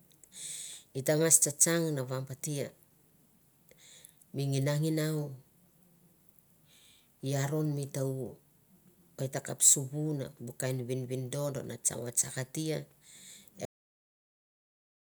i ta ngas tsatang na vabatia mi nginangnou i aron mi tau o i ta kap suvun bu kain vinvindon na tsang vatsaktia pure